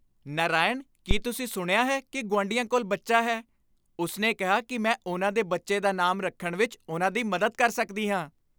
ਨਾਰਾਇਣ, ਕੀ ਤੁਸੀਂ ਸੁਣਿਆ ਹੈ ਕਿ ਗੁਆਂਢੀਆਂ ਕੋਲ ਬੱਚਾ ਹੈ? ਉਸਨੇ ਕਿਹਾ ਕਿ ਮੈਂ ਉਹਨਾਂ ਦੇ ਬੱਚੇ ਦਾ ਨਾਮ ਰੱਖਣ ਵਿੱਚ ਉਹਨਾਂ ਦੀ ਮਦਦ ਕਰ ਸਕਦੀ ਹਾਂ।